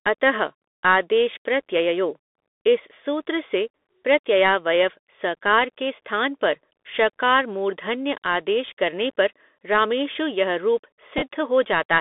अतः आदेशप्रत्यययोः इस सूत्र से प्रत्ययावयव सकार के स्थान पर षकार मूर्धन्य आदेश करने पर रामेषु यह रूप सिद्ध हो जाता